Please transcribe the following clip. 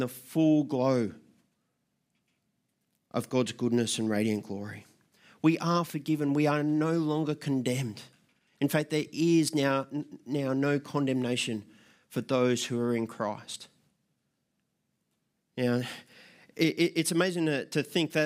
the full glow of God's goodness and radiant glory. We are forgiven. We are no longer condemned. In fact, there is now, now no condemnation for those who are in Christ. Now, it, it's amazing to, to think that,